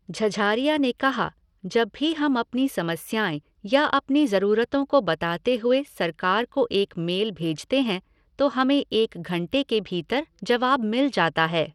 झझारिया ने कहा, "जब भी हम अपनी समस्याएँ या अपनी ज़रूरतों को बताते हुए सरकार को एक मेल भेजते हैं तो हमें एक घंटे के भीतर जवाब मिल जाता है।"